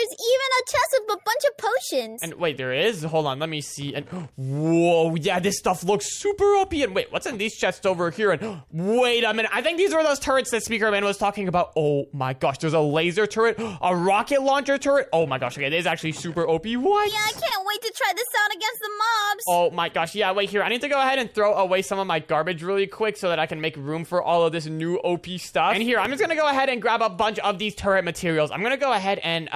even a chest with a bunch of potions. And wait, there is? Hold on, let me see. And whoa, yeah, this stuff looks super OP. And wait, what's in these chests over here? And wait a minute, I think these are those turrets that Speaker Man was talking about. Oh my gosh, there's a laser turret, a rocket launcher turret. Oh my gosh, okay, this is actually super OP. What? Yeah, I can't wait to try this out against the mobs. Oh my gosh, yeah, wait here. I need to go ahead and throw away some of my garbage really quick so that I can make room for all of this new OP stuff. And here, I'm just gonna go ahead and grab a bunch of these turret materials. I'm going to go ahead and,